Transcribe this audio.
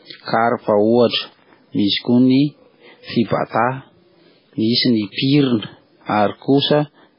karpa ohatra, misy koa ny fibatà, misy ny pirina, ary kosa